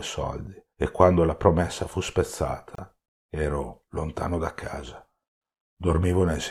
soldi e quando la promessa fu spezzata ero lontano da casa. Dormivo nel